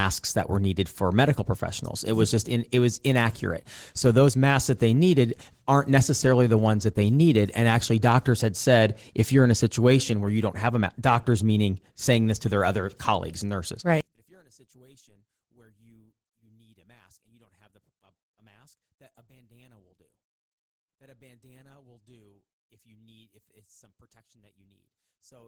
masks that were needed for medical professionals. It was just in, it was inaccurate. So those masks that they needed aren't necessarily the ones that they needed. And actually, doctors had said if you're in a situation where you don't have a mask, doctors meaning saying this to their other colleagues and nurses, right? That if you're in a situation where you you need a mask and you don't have the a, a mask, that a bandana will do. That a bandana will do if you need if it's some protection that you need. So